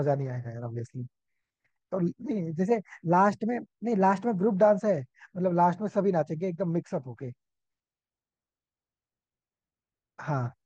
मजा नहीं आएगा यार ऑब्वियसली तो नहीं जैसे लास्ट में नहीं लास्ट में ग्रुप डांस है मतलब लास्ट में सभी नाचेंगे एकदम मिक्सअप होके हाँ